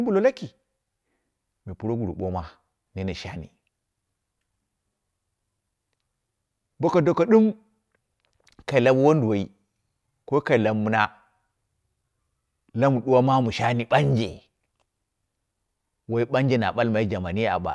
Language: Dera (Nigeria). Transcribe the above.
dumbillo laki me proguru ɓomo nene shani, boka doko ɗin kai lau wonduwai, ko kai lau mɨna, lama duwa mamu shai buiji bo wai ɓanje na bomai jemanyi a ɓa